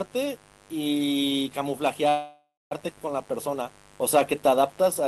y camuflajearte con la persona. O sea, que te adaptas a